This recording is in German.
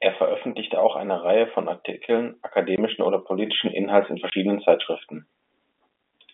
Er veröffentlichte auch eine Reihe von Artikeln akademischen oder politischen Inhalts in verschiedenen Zeitschriften.